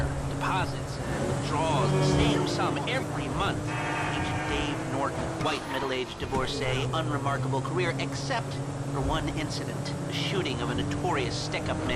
Deposits and withdrawals, the same sum every month. Agent Dave Norton, white middle-aged divorcee, unremarkable career, except for one incident, the shooting of a notorious stick-up